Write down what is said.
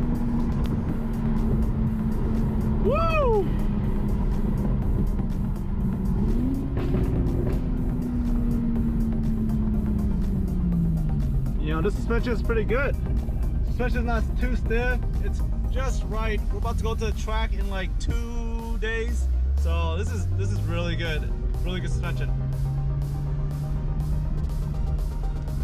is pretty good. Suspension not too stiff. It's just right. We're about to go to the track in like two days. So this is this is really good. Really good suspension.